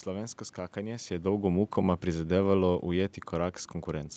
slovensko skakanje si je dolgo mukoma prizadevalo ujeti korak s konkurenco.